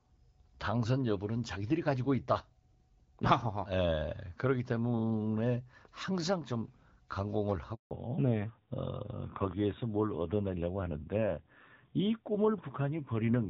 당선 여부는 자기들이 가지고 있다. 아하. 예, 그렇기 때문에 항상 좀 강공을 하고 네. 어, 거기에서 뭘 얻어내려고 하는데 이 꿈을 북한이 버리는